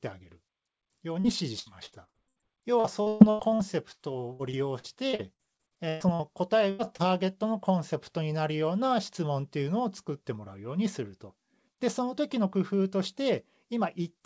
あげるように指示しました。要はソースのコンセプトを利用して、その答えがターゲットのコンセプトになるような質問っていうのを作ってもらうようにすると。で、その時の工夫として、今1